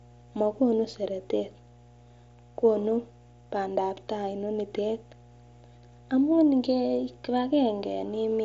mokonu seretet konu pandap tai inonitet amun ingeyai kipagenge en